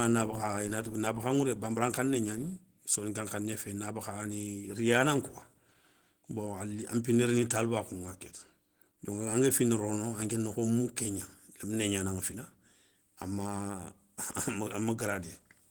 nabakha inati nabakha ŋouré banbara nkhané gnani, soninkan khané fé a ya ni riyana nkouwa. Bon an pina rini talibakhouŋa kéta, don anga fini rono ankénakho mouké gna, léminé gnanaŋa fina, ama, ama garadé,